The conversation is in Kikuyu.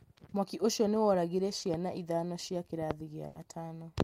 Mwaki ũcio nĩ woragire ciana ithano cia kĩrathi gĩa gatano